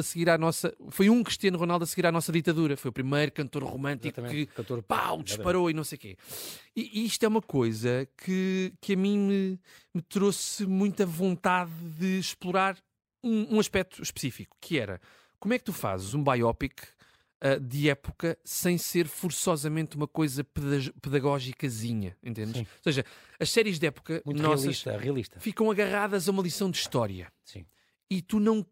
seguir à nossa. Foi um Cristiano Ronaldo a seguir à nossa ditadura. Foi o primeiro cantor romântico Exatamente. que cantor... pau, disparou Exatamente. e não sei o quê. E, isto é uma coisa que, que a mim me, me trouxe muita vontade de explorar um, um, aspecto específico, que era como é que tu fazes um biopic uh, de época sem ser forçosamente uma coisa pedag pedagógicazinha, entendes? Sim. Ou seja, as séries de época Muito nossas realista, realista. ficam agarradas a uma lição de história. Sim e tu não